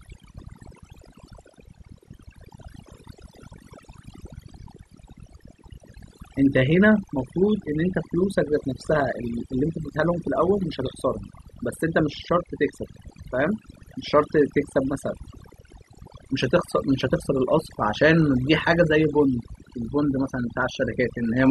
انت هنا المفروض ان انت فلوسك ذات نفسها ال- اللي انت اديتها لهم في الاول مش هتخسرهم بس انت مش شرط تكسب فاهم مش شرط تكسب مثلا مش هتخسر مش هتخسر الاصل عشان دي حاجه زي بوند البوند مثلا بتاع الشركات ان هي